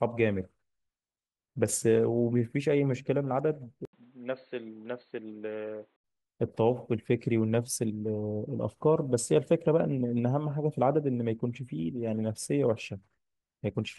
اصحاب جامد بس آه، ومفيش اي مشكله من العدد نفس ال نفس ال التوافق الفكري ونفس ال الافكار بس هي الفكره بقى ان ان اهم حاجه في العدد ان ما يكونش فيه يعني نفسيه وحشه ما يكونش في